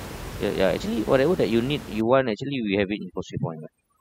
ya ya actually whatever that you need you want actually we have it in Causeway-Point